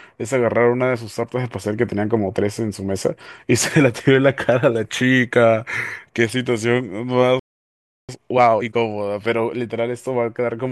es agarrar una de sus tartas de pastel que tenían como tres en su mesa y se la tiró en la cara a la chica. Qué situación más, wow, incómoda. Pero literal esto va a quedar como